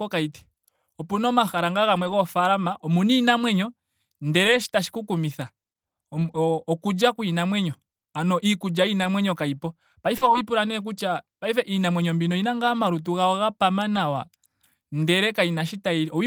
ko kaiti. opuna nee omahala ngaa gamwe goofaalama. omuna iinamwenyo. ndele shi tashi ku kumitha o- okulya kwiinamwenyo. ano iikulya yiinamwenyo kayipo. Paife oho ipula nee kutya paife iinamwenyo mbika oyina ngaa omalutu gayo ga pama nawa. ndele kayina sho tayi li. Oho